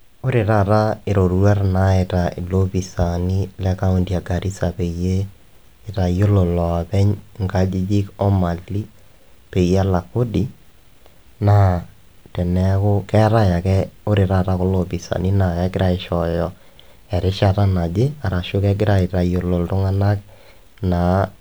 Ore taata irorwat nayaita lopisani le county egarisa peyie itayiolo loopeny nkajijik omali peyie elak kodi na tenaaku ketae ake ore taata kulo opisani na kegora aishooyo erishata naje ashu kegira aitayiolo ltunganak naa